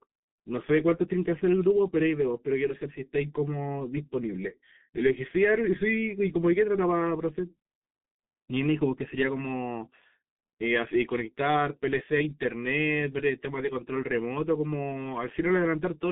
No sé cuántos tienen que hacer el grupo, pero ahí veo, pero quiero saber si estáis como disponible. Y le dije, sí, Arvi, sí, y como de qué trataba, profe. Y me dijo que sería como eh, así, conectar PLC a internet, ver eh, temas de control remoto, como al final adelantar todo